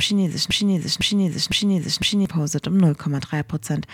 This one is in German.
Composite um 0,3 Prozent,